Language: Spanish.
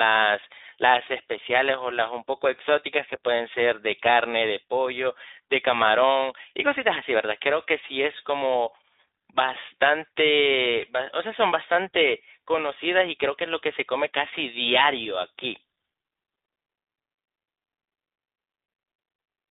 las, las especiales o las un poco exóticas que pueden ser de carne, de pollo, de camarón y cositas así, ¿verdad? Creo que sí es como bastante, ba- o sea, son bastante conocidas y creo que es lo que se come casi diario aquí.